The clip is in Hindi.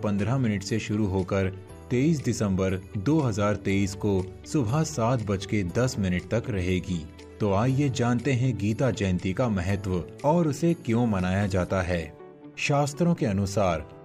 पंद्रह मिनट से शुरू होकर 23 दिसंबर 2023 को सुबह सात बज के दस मिनट तक रहेगी तो आइए जानते हैं गीता जयंती का महत्व और उसे क्यों मनाया जाता है शास्त्रों के अनुसार